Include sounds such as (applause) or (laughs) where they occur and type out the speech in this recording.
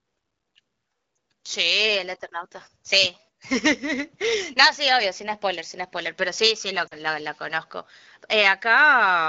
Sí, el Eternauta. Sí. (laughs) No, sí, obvio, sin spoiler, sin spoiler. Pero sí, sí, la, la, la conozco. Eh, acá,